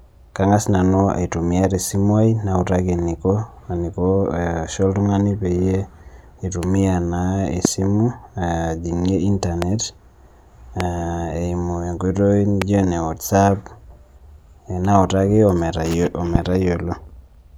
kang'as nanu aitumia te simu ai nautaki eniko arashu oltung'ani peyie itumia naa esimu ajing'ie internet eimu enkoitoi naijo ene what's app nautaki ometayiolo.